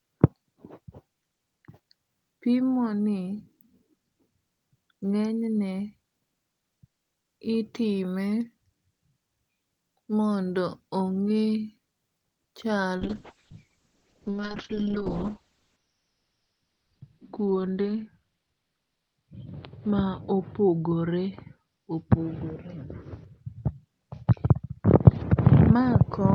Pimo ni ng'enyne itime mondo ong'e chal mar low kuonde ma opogore opogore. Ma